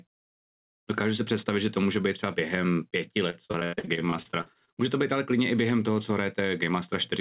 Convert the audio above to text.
dokážu si představit, že to může být třeba během pěti let, co hrajete Game Mastera. Může to být ale klidně i během toho, co hrajete Game Mastera čtyřikrát,